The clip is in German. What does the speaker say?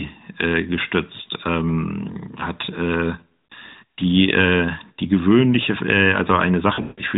äh, gestützt, ähm, hat äh, die, äh, die gewöhnliche, äh, also eine Sache, die sich für